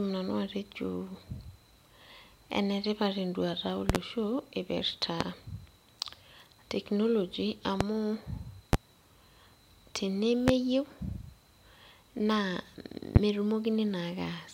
nanu atejo enetipat enduata olosho ipirrta technology amu tenemeyieu naa metumokini naake aas